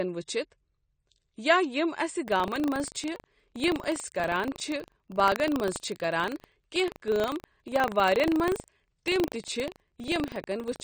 وُچھتھ یا یِم اَسہِ گامَن منٛز چھِ یم أسۍ کران چھِ باغن منٛز چھِ کران کیٛنٚہہ کٲم یا وارٮ۪ن منٛز تِم تہِ چھِ یم ہیٚکن